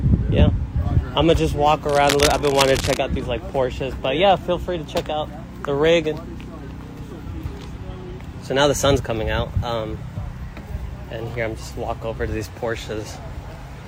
yeah. I'm gonna just walk around a little. I've been wanting to check out these like Porsches, but yeah, feel free to check out the rig. so now the sun's coming out, um, and here I'm just walk over to these Porsches.